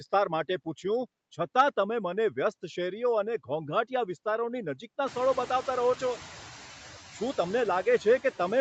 વિસ્તાર માટે પૂછ્યું, છતાં તમે મને વ્યસ્ત શેરીઓ અને ઘોંઘાટીયા વિસ્તારોની નજીકના સ્થળો બતાવતા રહો છો. શું તમને લાગે છે કે તમે